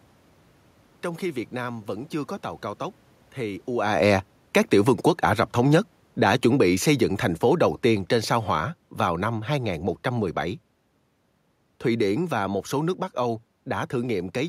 Trong khi Việt Nam vẫn chưa có tàu cao tốc, thì UAE, các tiểu vương quốc Ả Rập Thống Nhất, đã chuẩn bị xây dựng thành phố đầu tiên trên sao hỏa vào năm 2117. Thụy Điển và một số nước Bắc Âu đã thử nghiệm cấy